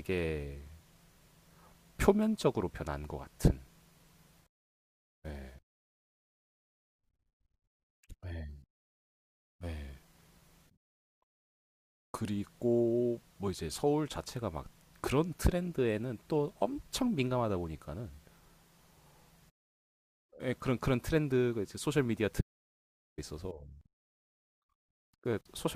되게 표면적으로 변한 것 같은. 예. 네. 네. 그리고 뭐 이제 서울 자체가 막 그런 트렌드에는 또 엄청 민감하다 보니까는 예, 그런 그런 트렌드가 이제 소셜 미디어 트렌드나 있어서 그 소셜